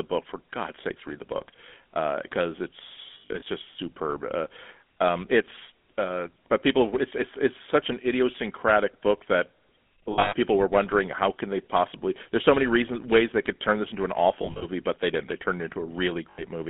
book, for God's sakes, read the book because uh, it's it's just superb. Uh, um, it's uh, but people it's it's it's such an idiosyncratic book that a lot of people were wondering how can they possibly there's so many reasons ways they could turn this into an awful movie but they didn't they turned it into a really great movie